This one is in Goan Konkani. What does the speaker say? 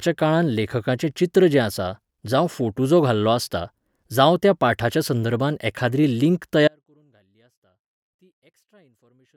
काळांत लेखकाचें चित्र जें आसा, जावं फोटू जो घाल्लो आसता, जावं त्या पाठाच्या संदर्भांत एखाद्री लिंक तयार